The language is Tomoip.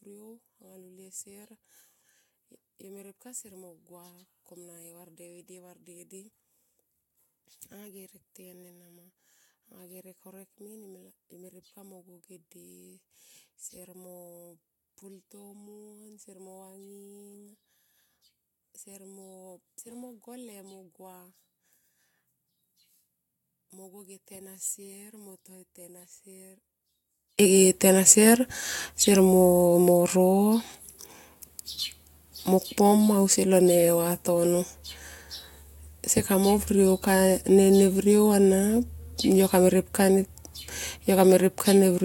anga lilie sier. yo me ripka sier mo gua komia na e varde vidi e vardiedi anga ge herekten nama anga ge herek horek min yo me ripkamo go ge di. Sier mo pul tonum, sier mo vanging sier mo gole mo gua mo go ge e tena sier mo to e tena sier sier mono mo tom ausi lo vatono sie kamo rviou kain ne rviou ana yo kame ripkani. Yo kame ripka ne